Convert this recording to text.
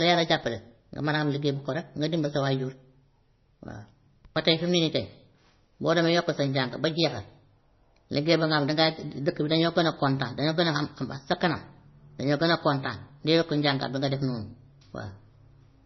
la yàlla jàppalee nga mën a am liggéey bu correct, nga dimbale sa waajur, waa. Ba tey fi mu ne nii tey boo demee yokk sa njàng ba jeexal, liggéey ba nga am dangay dëkk bi dañoo gën a kontaan, dañoo gën a xam sa kanam, dañoo gën a kontaan, di yokk njàng bi nga def noonu waa.